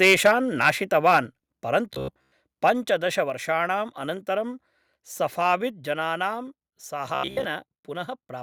मुघलप्रदेशान् नाशितवान्, परन्तु पञ्चदश वर्षाणाम् अनन्तरं सफ़ाविद् जनानां साहाय्येन पुनः